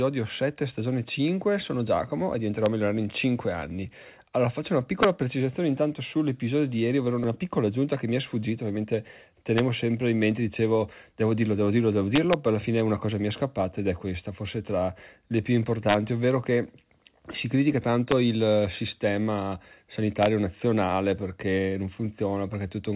episodio 7, stagione 5, sono Giacomo e diventerò migliorare in 5 anni. Allora faccio una piccola precisazione intanto sull'episodio di ieri, ovvero una, piccola aggiunta che mi è sfuggita, ovviamente tenevo sempre in mente, dicevo devo dirlo, devo dirlo, devo dirlo, poi alla fine una cosa mi è scappata ed è questa, forse tra le più importanti, ovvero che si critica tanto il sistema sanitario nazionale perché non funziona, perché è tutto un